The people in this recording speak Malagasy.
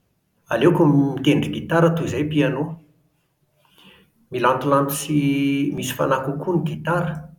Aleoko m-mitendry gitara toy izay piano. Milantolanto sy misy fanahy kokoa ny gitara